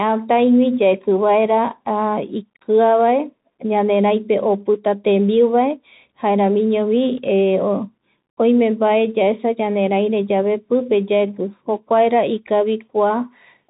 taïgui yaeki vaera ikiavae ñaneraipe opita tembiu vae jaeramiñovi oime mbae yaesa ñanerai re yave pipe yaeki jokuara ikavi kua